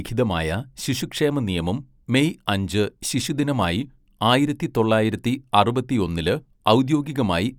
ലിഖിതമായ ശിശുക്ഷേമ നിയമം മെയ് അഞ്ച് ശിശുദിനമായി ആയിരത്തി തൊള്ളായിരത്തി അറുപത്തിയൊന്നില് ഔദ്യോഗികമായി